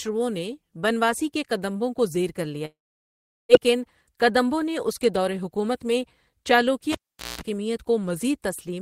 پیشروؤں نے بنواسی کے کدمبوں کو زیر کر لیا لیکن کدمبوں نے اس کے دور حکومت میں چالوکیہ حاکمیت کو مزید تسلیم